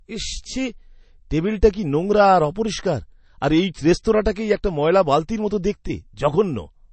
ইস, ছিঃ! টেবিলটা কি নোংরা আর অপরিষ্কার, আর এই রেস্তোরাঁটাকেই একটা ময়লার বালতির মতো দেখতে। জঘন্য!